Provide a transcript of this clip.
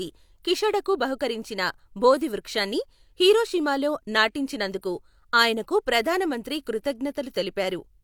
కిషడకు బహుకరించిన బోధి వృక్షాన్ని హిరోషిమాలో నాటించినందుకు ఆయనకు ప్రధానమంత్రి కృతజ్ఙతలు తెలిపారు.